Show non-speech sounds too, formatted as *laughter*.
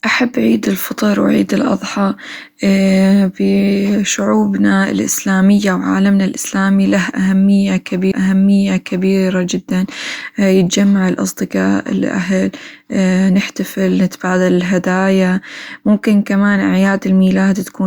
أحب عيد الفطر، وعيد الأظحى -ب- *hesitation* بشعوبنا الإسلامية، وعالمنا الإسلامي له أهمية كبيرة جدًا *hesitation* يتجمع الأصدقاء، الأهل، *hesitation* نحتفل، نتبادل الهدايا، ممكن كمان أعياد الميلاد تكون